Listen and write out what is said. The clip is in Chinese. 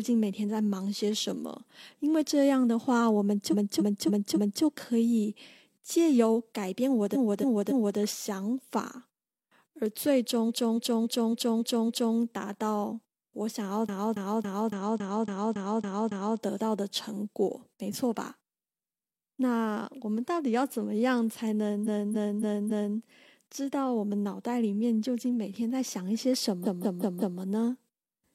竟每天在忙些什么？因为这样的话，我们就可以。借由改变我的想法，而最终达到我想要得到的成果，没错吧？那我们到底要怎么样才能知道我们脑袋里面究竟每天在想一些什么呢？